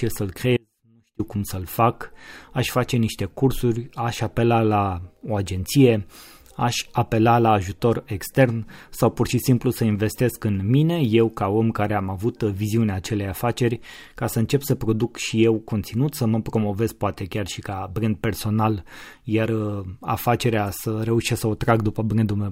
să-l creez, cum să-l fac, aș face niște cursuri, aș apela la o agenție, uh, aș apela la ajutor extern sau pur și simplu să investesc în mine, eu ca om care am avut viziunea acelei afaceri, ca să încep să produc și eu conținut, să mă promovez poate chiar și ca brand personal, iar uh, afacerea să reușesc să o trag după brandul meu